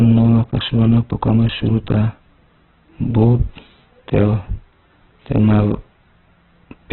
nao kasuana, paku amaa siruta 'boat' tea maa